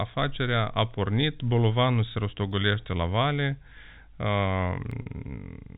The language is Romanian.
afacerea a pornit, bolovanul se rostogolește la vale, uh,